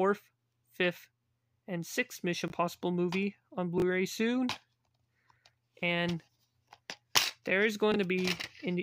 fourth, fifth, and sixth Mission Possible movie on Blu-ray soon. And there is going to be in the,